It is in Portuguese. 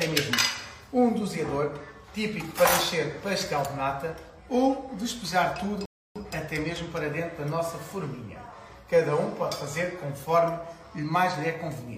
mesmo um doseador típico para encher pastel de nata ou despejar tudo até mesmo para dentro da nossa forminha. Cada um pode fazer conforme mais lhe é conveniente.